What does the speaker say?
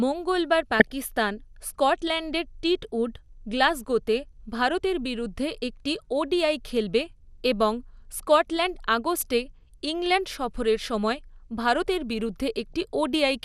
মঙ্গলবার পাকিস্তান স্কটল্যান্ডের টিটউড, গ্লাসগোতে, ভারতের বিরুদ্ধে একটি ওডিআই খেলবে, এবং স্কটল্যান্ড আগস্টে ইংল্যান্ড সফরের সময় ভারতের বিরুদ্ধে একটি ওডিআই